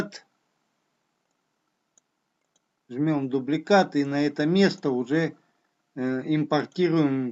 Жмем дубликат и на это место уже Э, импортируем